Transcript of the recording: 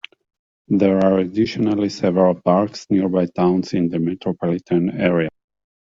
There are additionally several parks nearby towns in the metropolitan area.